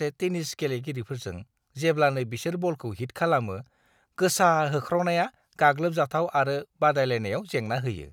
Tennis गेलेगिरिफोरजों जेब्लानो बिसोर बलखौ हिट खालामो, गोसा होख्रावनाया गाग्लोबजाथाव आरो बादायलायनायाव जेंना होयो।